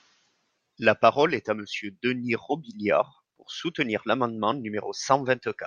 La parole est à Monsieur Denys Robiliard, pour soutenir l’amendement numéro cent vingt-quatre.